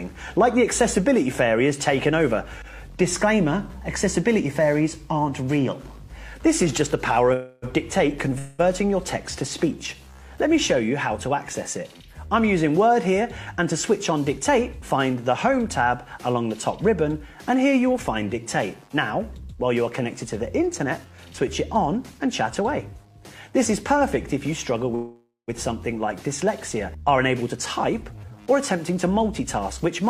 like the accessibility fairy has taken over. Disclaimer, accessibility fairies aren't real. This is just the power of Dictate converting your text to speech. Let me show you how to access it. I'm using Word here, and to switch on Dictate, find the Home tab along the top ribbon, and here you will find Dictate. Now, while you are connected to the internet, switch it on and chat away. This is perfect if you struggle with something like dyslexia, are unable to type, or attempting to multitask, which